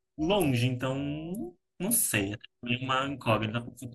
longe, então não sei. É uma incógnita para o